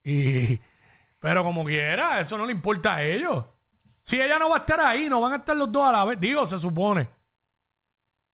Y, pero como quiera, eso no le importa a ellos. Si ella no va a estar ahí, no van a estar los dos a la vez. Digo, se supone.